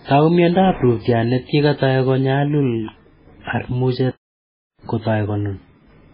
Tau miando ap rootyonet ye katai konyalul armuchet ako tai konunu